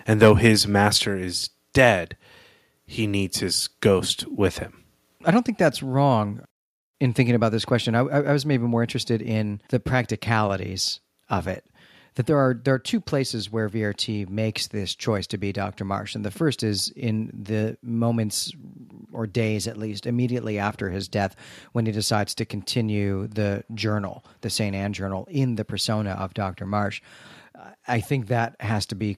And though his master is dead, he needs his ghost with him. I don't think that's wrong in thinking about this question. I, I was maybe more interested in the practicalities of it. That there are there are two places where VRT makes this choice to be Dr. Marsh, and the first is in the moments or days at least immediately after his death when he decides to continue the journal, the St. Anne Journal, in the persona of Dr. Marsh. I think that has to be